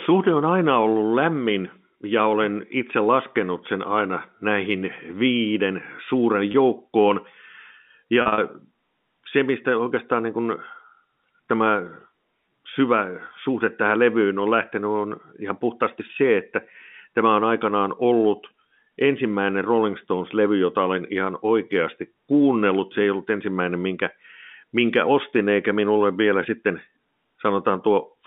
Suhde on aina ollut lämmin ja olen itse laskenut sen aina näihin viiden suuren joukkoon. Ja se, mistä oikeastaan niin kuin tämä syvä suhde tähän levyyn on lähtenyt, on ihan puhtaasti se, että tämä on aikanaan ollut ensimmäinen Rolling Stones-levy, jota olen ihan oikeasti kuunnellut. Se ei ollut ensimmäinen, minkä, minkä ostin, eikä minulle vielä sitten sanotaan tuo